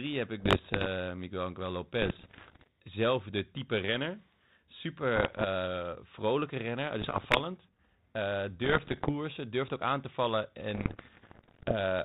drie heb ik dus Miguel Angel Lopez. Zelfde type renner super eh, vrolijke renner, dus aanvallend. Eh, durft te koersen, durft ook aan te vallen en eh,